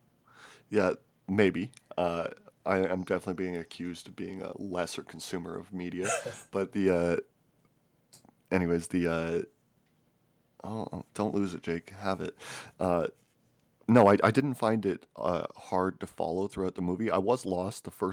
Yeah, maybe. Uh, I, am definitely being accused of being a lesser consumer of media, but the. Uh anyways, the uh, oh, oh, don't lose it, Jake. Have it. Uh, no, I, I didn't find it uh, hard to follow throughout the movie. I was lost the first